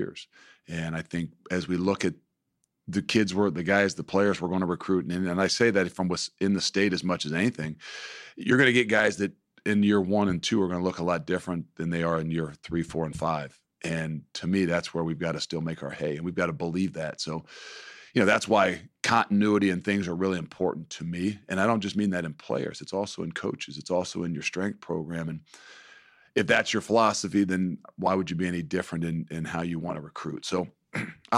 years. And I think as we look at the kids were the guys the players were going to recruit and, and i say that from what's in the state as much as anything you're going to get guys that in year one and two are going to look a lot different than they are in year three four and five and to me that's where we've got to still make our hay and we've got to believe that so you know that's why continuity and things are really important to me and i don't just mean that in players it's also in coaches it's also in your strength program and if that's your philosophy then why would you be any different in in how you want to recruit so